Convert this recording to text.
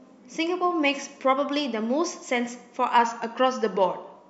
Singapore makes probably the most sense for us across the board